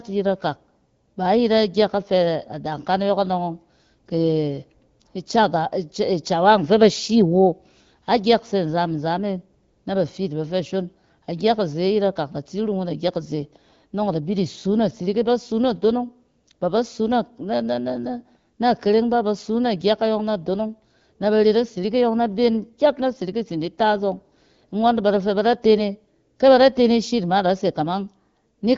yet akak, baa yet agyɛt afɛ dankan yɔkɔnɔng ɔng ke ica ga-icawa yɔng fɛ bas hi wo. Agyɛt se nzam-nzam e na ba fiit bafɛ shon. Agyɛt aze yet akak da tsi rung ying agyɛt aze nɔng da bi di sun asirik e. Ba suu na donong b aba suu na-na-na-na kereng b aba suu na gyɛt e yɔng na donong, na ba ret asirik e yɔng na been gya na sirik e tson di ta zɔng. Ngɔn bada fɛ ba da te ne, kɛ ba da tene shit ma, ada se kamang ni